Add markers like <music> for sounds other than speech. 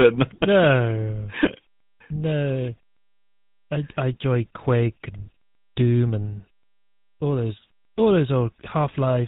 but no, <laughs> no, I I enjoy Quake and Doom and all those all those old Half Life,